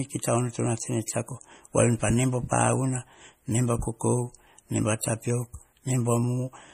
kita tsiako. Voa veni, pa naba o pauna, heba o kokou, naba tapiok, neba o mu.